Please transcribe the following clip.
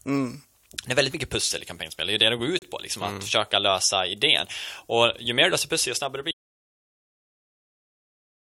Mm. Det är väldigt mycket pussel i kampanjspel, det är det det går ut på, liksom, mm. att försöka lösa idén. Och ju mer du löser pussel, ju snabbare blir Liksom.